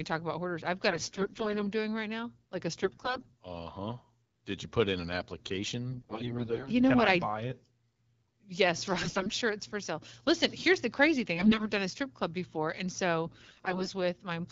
talk about hoarders. I've got a strip joint I'm doing right now, like a strip club. Uh-huh. Did you put in an application while you were there? You know Can what I, I buy it? Yes, Ross, I'm sure it's for sale. Listen, here's the crazy thing. I've never done a strip club before. And so I was with my